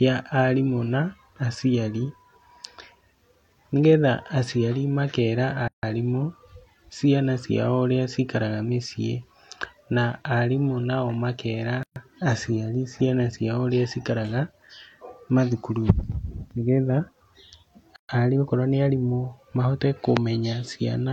ya arimũ na aciari, nĩgetha aciari makera arimũ ciana cio ũrĩa cikaraga mĩciĩ na arimũ nao makera aciari ciana ciao ũrĩa cikaraga macukuru, nĩgetha okorwo nĩ arimũ mahote kũmenya ciana,